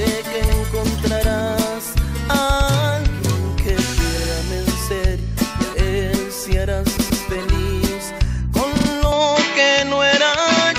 que encontrarás a alguien que sea ame en serio, él si harás feliz con lo que no era